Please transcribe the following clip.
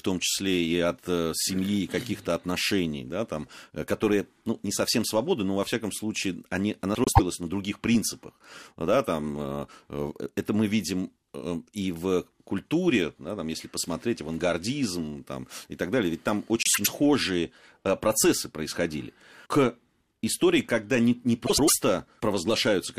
том числе и от э, семьи каких-то отношений, да, там, э, которые ну не совсем свободы, но во всяком случае они, она строилась на других принципах, да, там, э, э, это мы видим э, и в культуре, да, там, если посмотреть авангардизм там, и так далее, ведь там очень схожие э, процессы происходили. К истории, когда не, не просто провозглашаются